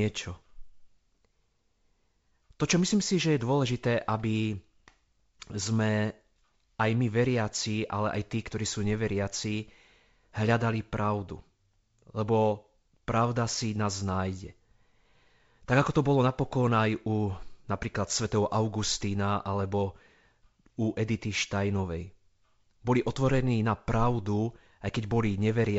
niečo. To, čo myslím si, že je dôležité, aby sme aj my veriaci, ale aj tí, ktorí sú neveriaci, hľadali pravdu. Lebo pravda si nás nájde. Tak ako to bolo napokon aj u napríklad svätého Augustína alebo u Edity Štajnovej. Boli otvorení na pravdu, aj keď boli neveriaci,